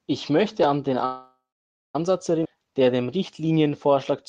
Ich möchte an den Ansatz erinnern, der dem Richtlinienvorschlag